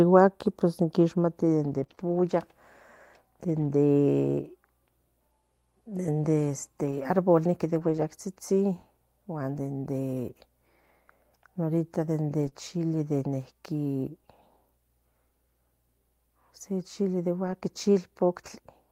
chiliguaki kishmati de pulla den de árbol de gueyaktsitsi ahorita de chile de guayli